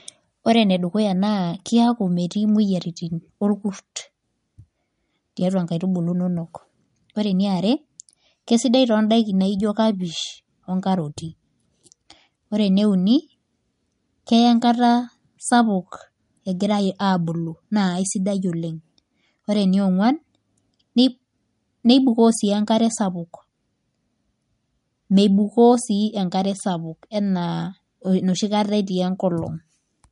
Ore enedukuya naa keaku imetii imoyiaritin orkurt tiatua inkaitubuu inonok. Ore eniare keisidai too ndaiki naijio kapej onkaroti Ore eneuni keya enkara sapuk egira aabulu naa eisidai ina. Ore eneonguan neibukoo sii enkare sapuk, meibukoo sii enkare sapuk anaa enoshi kata etii enkolong.